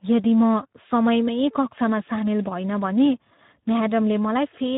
यदि म समयमै कक्षामा सामेल भइनँ भने, म्याडमले मलाई फेरि